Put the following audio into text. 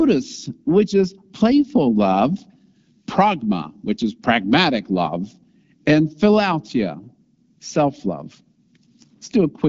ludus, which is playful love, pragma, which is pragmatic love, and philautia, self love. Let's do a quick